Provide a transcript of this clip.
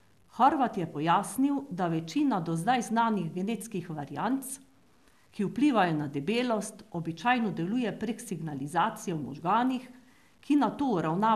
Horvat je pojasnil, da večina do zdaj znanih genetskih varianc, ki vplivajo na debelost, običajno deluje prek signalizacije v možganih, ki nato uravnavajo